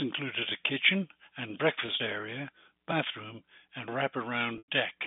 included a kitchen and breakfast area, bathroom, and wraparound deck.